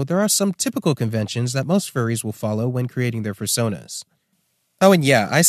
there are some typical conventions that most furries will follow when creating their fursonas. Oh, and yeah, I